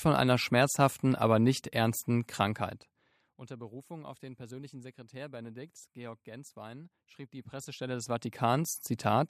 von einer schmerzhaften, aber nicht ernsten Krankheit. Unter Berufung auf den persönlichen Sekretär Benedikts, Georg Genswein, schrieb die Pressestelle des Vatikans, Zitat,